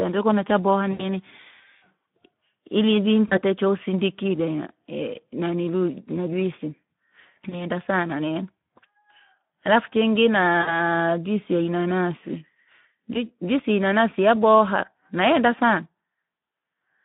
ndri kuona chaboha nini, ili vii mpate chosindikirirya naniluu najuisi, nenda sana nini, alafu chingi naa! Juisi ya inanasi, jui- juisi ya inanasi yaboha nayenda sana,